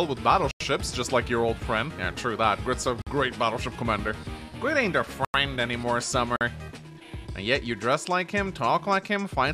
with battleships, just like your old friend. Yeah, true that. Grit's a great battleship commander. Grit ain't a friend anymore, Summer. And yet you dress like him, talk like him, fight